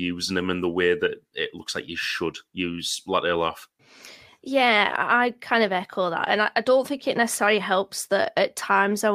using him in the way that it looks like you should use Latte Lath. Yeah, I kind of echo that. And I, don't think it necessarily helps that at times our